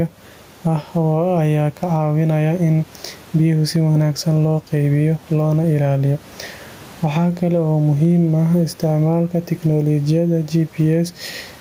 ah ayaa ka caawinaya in biyaha si wanaagsan loo qaybiyo loona ilaaliyo. Waxaa kale oo muhiim ah isticmaalka tiknoolojiyadda GPS